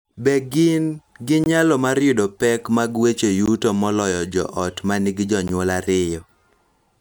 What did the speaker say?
Be gin gi nyalo mar yudo pek mag weche yuto moloyo joot ma nigi jonyuol ariyo,